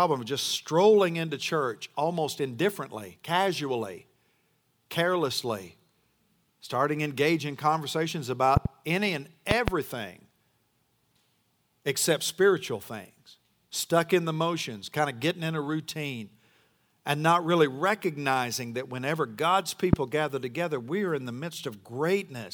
of just strolling into church almost indifferently, casually, carelessly, starting engaging conversations about any and everything except spiritual things, stuck in the motions, kind of getting in a routine, and not really recognizing that whenever God's people gather together, we are in the midst of greatness.